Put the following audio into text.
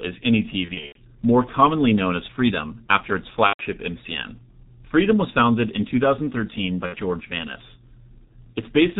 is AnyTV, more commonly known as Freedom after its flagship MCN. Freedom was founded in 2013 by George Vanis. It's based